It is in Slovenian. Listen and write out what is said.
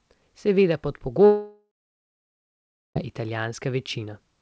Seveda pod pogojem, italijanska večina.